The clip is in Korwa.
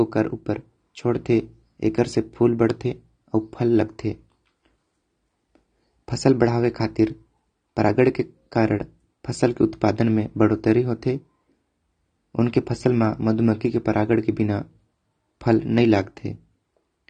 ओकर ऊपर छोड़ते एकर से फूल बढ़ते आऊ। फल लगते फसल बढ़ावे खातिर फसल के उत्पादन में बढ़ोतरी होते। उनके फसल में मधुमक्खी के परागण के बिना फल नई लगते।